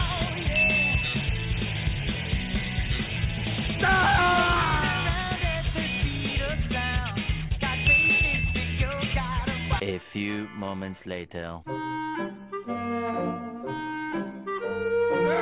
A few moments later.